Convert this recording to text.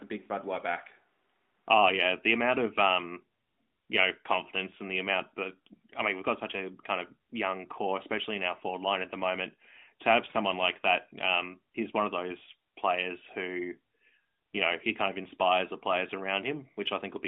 the big Budwah back. Oh yeah, the amount of um, you know, confidence and the amount that I mean, we've got such a kind of young core, especially in our forward line at the moment. To have someone like that, um, he's one of those players who you know, he kind of inspires the players around him, which I think will be